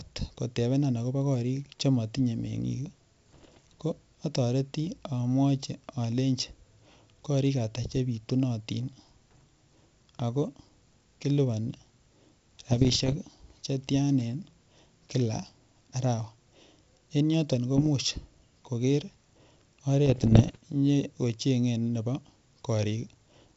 akobo korik chematinyei meng'ik ko atoreti amwochi alenjin korik ata chepitunotin ako kilipani robishek chetchan en kila arawa en yoton ko muuch koker oret ne nyekocheng'en nebo korik